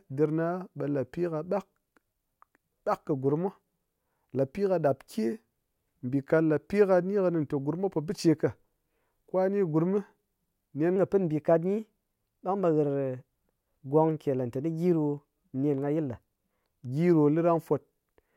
dirna ɓe lapi kɨ ɓak, ɓak kɨ gurmmwa, lapi kɨ ɗapke̱, mbikat la p ka nikini te gurmwa po bicheka, kwa ni gurm, nen kɨ pin mbikat gyi ɓang ɓe hir gwong ke la tani gyi ɗo-o nen kayil ɗa, gyi ɗo liɗang fat,